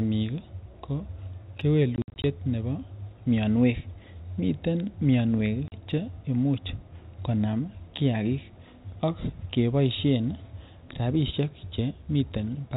temik ko kewelutiet nebo mionwek, komiten mionwek che imuch konamkiakik ak keboishen rabishek chemiten